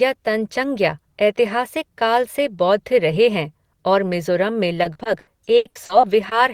या तंचंग्या ऐतिहासिक काल से बौद्ध रहे हैं और मिज़ोरम में लगभग एक सौ विहार